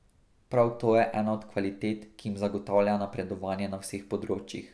Prav to je ena od kvalitet, ki jim zagotavlja napredovanje na vseh področjih.